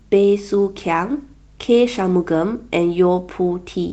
Bey Soo Khiang K Shanmugam and Yo Po Tee